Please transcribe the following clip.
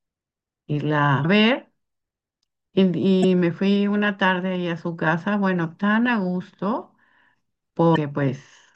irla ver. Y, y me fui una tarde ahí a su casa, bueno, tan a gusto. porque pues